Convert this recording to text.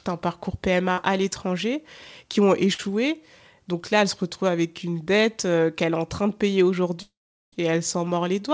un parcours PMA à l'étranger, qui ont échoué. Donc là, elle se retrouve avec une dette euh, qu'elle est en train de payer aujourd'hui et elle s'en mord les doigts,